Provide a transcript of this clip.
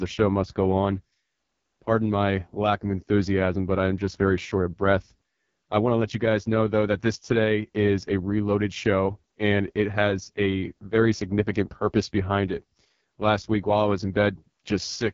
the show must go on. Pardon my lack of enthusiasm, but I am just very short of breath. I want to let you guys know, though, that this today is a reloaded show and it has a very significant purpose behind it. Last week, while I was in bed, just sick